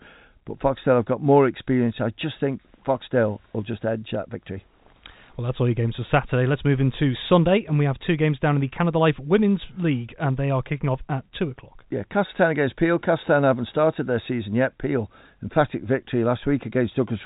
but Foxdale have got more experience. I just think Foxdale will just edge that victory. Well, that's all your games for Saturday. Let's move into Sunday, and we have two games down in the Canada Life Women's League, and they are kicking off at two o'clock. Yeah, Castletown against Peel. Castletown haven't started their season yet. Peel, emphatic victory last week against Douglas